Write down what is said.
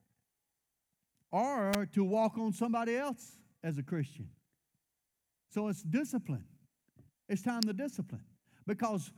or to walk on somebody else as a Christian. So it's discipline. It's time to discipline because